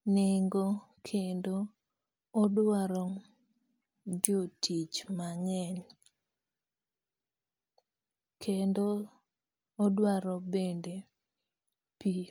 nengo kendo odwaro jotich mang'eny kendo odwaro bende pi